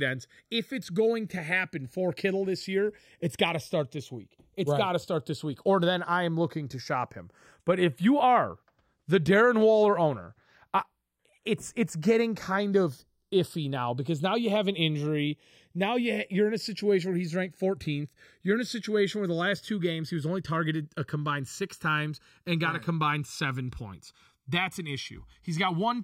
ends. If it's going to happen for Kittle this year, it's got to start this week. It's right. got to start this week, or then I am looking to shop him. But if you are the Darren Waller owner, it's it's getting kind of iffy now because now you have an injury. Now you you're in a situation where he's ranked 14th. You're in a situation where the last two games he was only targeted a combined six times and got right. a combined seven points. That's an issue. He's got one